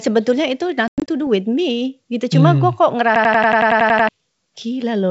sebetulnya itu nothing to do with me gitu cuma hmm. gue kok ngerasa gila lo